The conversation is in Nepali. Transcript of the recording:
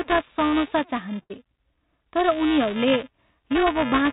एउटा सामोसा चाहन्थेँ तर उनीहरूले यो अब बाँकी